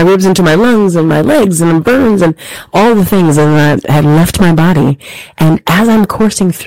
ribs into my lungs and my legs and burns and all the things. And I had left my body. And as I'm coursing